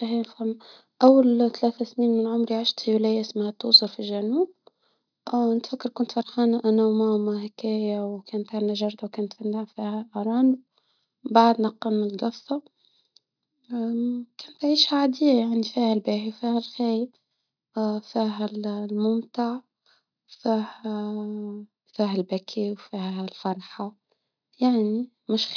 ،أول ثلاثة سنين من عمري عشت بولاية إسمها توصى في الجنوب، نتفكر كنت فرحانة أنا وماما هكايا، وكانت عندنا جردة، وكانت فنايه فيها أرانب ، بعدنا كنا نجفصهم، كانت عيشة عادية يعني عندي فيها الباهي وفيها الخايب فيها الممتع، وفيها فيها البكي، وفيها الفرحة، يعني مش